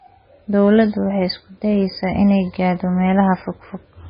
Dawladdu waxay isku dayaysaa inay gaadho meelaha fogfog.